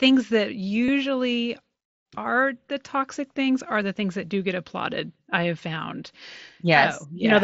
things that usually are the toxic things are the things that do get applauded i have found yes so, oh, you yeah. know